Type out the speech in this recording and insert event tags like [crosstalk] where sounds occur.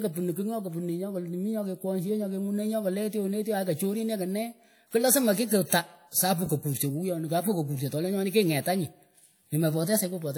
kupunuh kigh nyoh kapunuh yih nyu keh [unintelligible] mih nyoh kekwohsheeh nyoh kengunah nyoh leh ketyonah le tyoakah chorin eekeneh kilasimu kih kitkah sapuh kakurshah kukiyonih sapuh kekurshah tohlenyonih kingetanyih nimepoteza kikupotesan